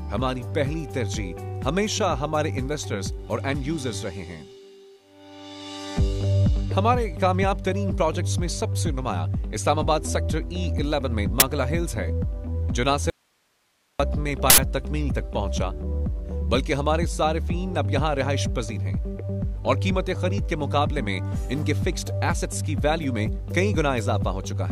हमारी पहली तरजीह हमेशा हमारे इन्वेस्टर्स और एंड यूजर्स रहे हैं हमारे कामयाब तरीन प्रोजेक्ट्स में सबसे नुमाया इस्लामाबाद सेक्टर ई इलेवन में मागला हिल्स है जो न सिर्फ वक्त में पाया तकमील तक पहुंचा बल्कि हमारे सार्फिन अब यहां रिहाइश पजीर हैं और कीमत खरीद के मुकाबले में इनके फिक्स्ड एसेट्स की वैल्यू में कई गुना इजाफा हो चुका